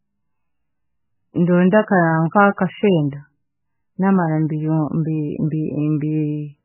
ndonde akananka akashenda namara mbiyo mbi- mbi-